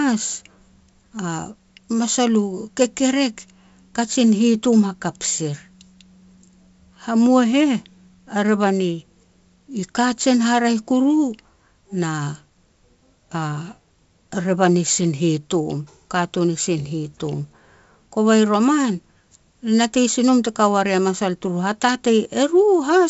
has, a masal u kekerek, kajin hitom hakap sir. Hamua heh, a revan i kajien haraeh kuru na a-a revan i sin hitom, katun i sin hitom. Kova i roman, le natei si nom te ka ua ria masal turu hatatei, eru has